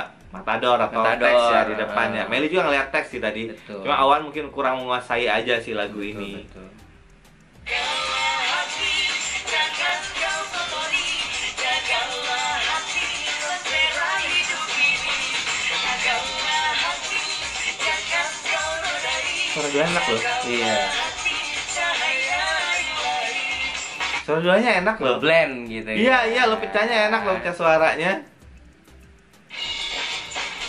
matador atau matador. teks ya di eh. depannya. Uh. Meli juga ngeliat teks sih tadi. Betul. Cuma awan mungkin kurang menguasai aja sih lagu betul, ini. Betul. Suara dia enak loh. Iya. Suaranya enak loh. Blend gitu. Ya. Iya, iya, lo pecahnya enak lo pecah suaranya.